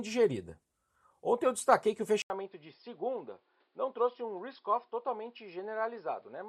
digerida. Ontem eu destaquei que o fechamento de segunda não trouxe um risk-off totalmente generalizado, né?